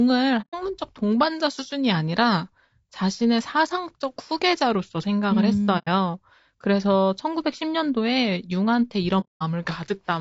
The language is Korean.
융을 학문적 동반자 수준이 아니라 자신의 사상적 후계자로서 생각을 음. 했어요. 그래서 1910년도에 융한테 이런 마음을 가득